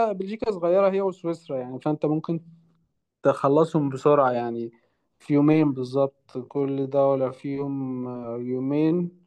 بلجيكا صغيرة هي وسويسرا يعني فأنت ممكن تخلصهم بسرعة يعني في يومين بالظبط كل دولة فيهم آه، يومين